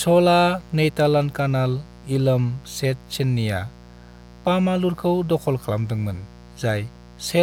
चोला नेयतलंकनल इलम सेट चेन्नीआ पामालुरखौ दख'ल खालामदोंमोन, जाय